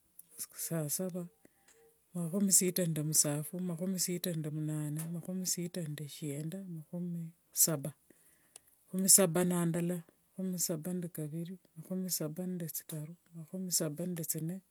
sasava, mahumi sita nde msafu, mahumi sita nde mnane, mahumi sita nde shienda, mahumi saba. Mahumi saba nde ndala, mahumi saba nde kaviri, mahumi saba nde tsitaru, mahumi saba nde tsine,